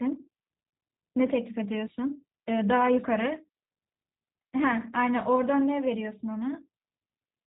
Ne teklif ediyorsun? Ee, daha yukarı. Heh, aynen oradan ne veriyorsun ona?